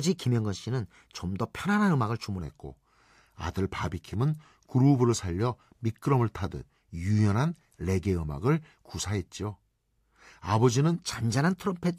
김영건 씨는 좀 더 편안한 음악을 주문했고 아들 바비킴은 그루브를 살려 미끄럼을 타듯 유연한 레게 음악을 구사했죠. 아버지는 잔잔한 트럼펫